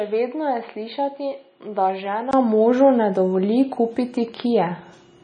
vedno je slišati, da žena možu ne dovoli kupiti kie.